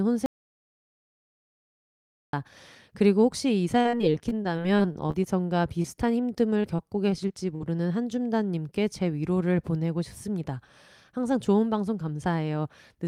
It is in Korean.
혼세님께도 그리고 혹시 이 사연이 읽힌다면 어디선가 비슷한 힘듦을 겪고 계실지 모르는 한줌단님께 제 위로를 보내고 싶습니다. 항상 좋은 방송 감사해요.